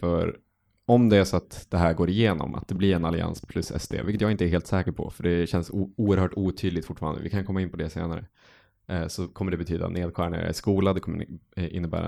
därför om det är så att det här går igenom, att det blir en allians plus SD, vilket jag inte är helt säker på, för det känns oerhört otydligt fortfarande. Vi kan komma in på det senare. Eh, så kommer det betyda nedskärningar i skola, det kommer innebära